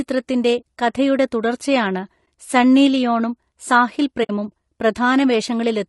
മുൻചിത്രത്തിന്‍റെ കഥയുടെ തുടർച്ചയാണ് സണ്ണി ലിയോണും സാഹിൽ പ്രേമും പ്രധാന വേഷങ്ങളിലെത്തുന്ന